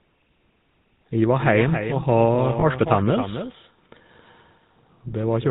Jeg var heime og ha halsbetennelse, og det var